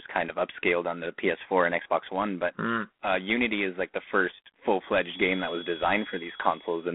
kind of upscaled on the PS4 and Xbox One. But mm. uh, Unity is like the first full fledged game that was designed for these consoles, and